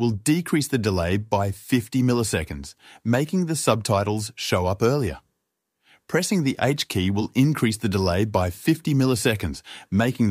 will decrease the delay by 50 milliseconds, making the subtitles show up earlier. Pressing the H key will increase the delay by 50 milliseconds, making